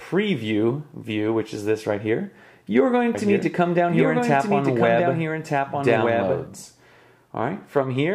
preview view, which is this right here, you're going to need to come down here and tap on web downloads. All right, from here,